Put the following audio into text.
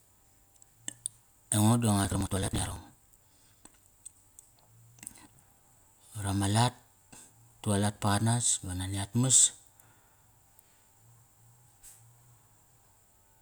aingo di nga taram ngua tu alat ni yarong varama lat, ut tu alat paqanas va nani at mas